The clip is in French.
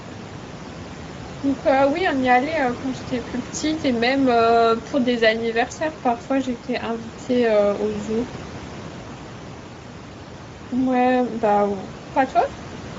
Donc euh, oui, on y allait euh, quand j'étais plus petite et même euh, pour des anniversaires, parfois j'étais invitée euh, au zoo. Ouais, bah bon. Pas toi?